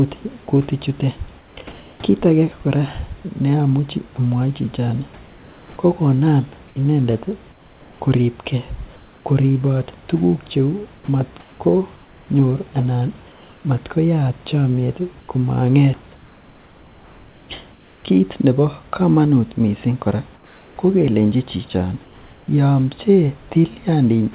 kutik chutet. Kit age kora nemomuche amwoi chichon ko konam chichondo koribegee, koribot tuguk cheu matkonyor anan matkoyaat chomiet kamang'et. Kit nebo komonut kora ko kelenji chichon ih yon pchee tilyanditnywan